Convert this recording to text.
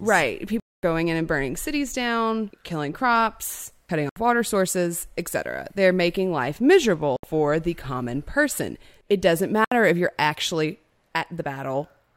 Right. People going in and burning cities down, killing crops, cutting off water sources, etc. They're making life miserable for the common person. It doesn't matter if you're actually at the battle